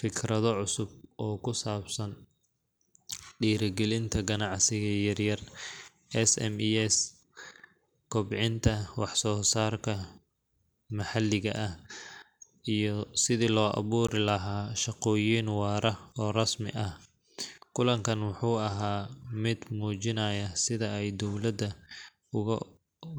fikrado cusub oo ku saabsan dhiirrigelinta ganacsiyada yaryar (SMEs), kobcinta wax-soo-saarka maxalliga ah, iyo sidii loo abuuri lahaa shaqooyin waara oo rasmi ah. Kulanku wuxuu ahaa mid muujinaya sida ay dowladda uga